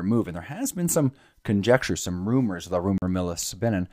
move. And there has been some conjecture, some rumors, the rumor mill has been